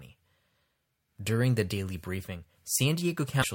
During the daily briefing, San Diego County officials